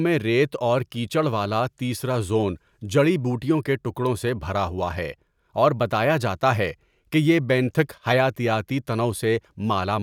میں ریت اور کیچڑ والا تیسرا زون جڑی بوٹیوں کے ٹکڑوں سے بھرا ہوا ہے اور بتایا جاتا ہے کہ یہ بینتھک حیاتیاتی تنوع سے مالا